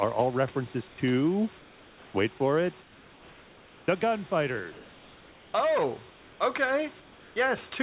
are all references to. Wait for it. The Gunfighters. Oh, okay. Yes,